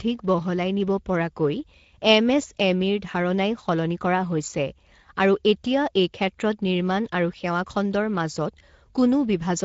অধিক বহলাই নিব পৰাকৈ এম এছ এম ইৰ ধাৰণাই সলনি কৰা হৈছে আৰু এতিয়া এই ক্ষেত্ৰত নিৰ্মাণ আৰু সেৱাখণ্ডৰ মাজক কোনো বিভাজন